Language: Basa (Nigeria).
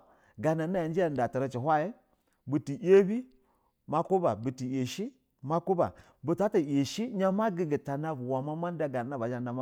in je nuda tu irici hiqua, butu yabi makuba butu yashɛ ma kuba, buta ata ashɛ zha ma guga tana bu ganana